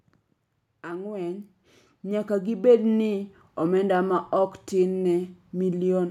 Ang'wen: nyaka gibed ni omenda ma ok tine ne million